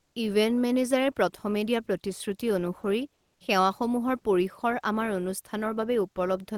event মেনেজাৰে প্ৰথমে দিয়া প্ৰতিশ্ৰুতি অনুসৰি সেৱাসমূহৰ পৰিসৰ আমাৰ অনুষ্ঠানৰ বাবে উপলব্ধ